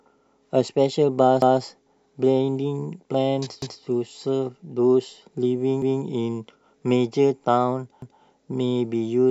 A special bus bridging plans to serve those living in major towns may be used